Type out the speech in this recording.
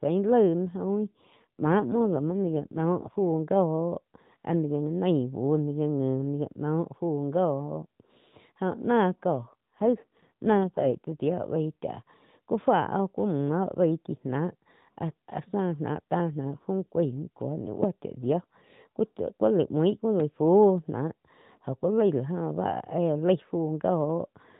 fain laig ni oin má muo la bá gá noh fu goh áh ni gá nái bu ni gá ngi ni gá noh fu góh joh náh cóh jaíg náh fei tsá dio baíg cháh ku fáoh ku múh óh baíh chi náh áh-áh záh náh fu caih cúo ni buo chá dio cu cha ku la mui cu la fu náh jóh ku laig la oh bá éh laig fu go